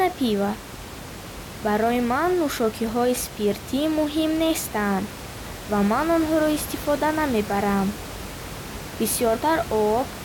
на пиво. Барои ман нӯшокиҳои спиртӣ муҳим нестанд ва ман онҳоро истифода намебарам. Бисёртар об,